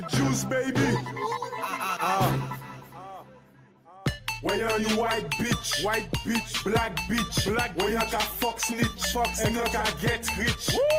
juice, baby. Ah. When you white bitch, white bitch, black bitch, black bitch. When you a fuck snitch, fuck snitch, and you a get rich.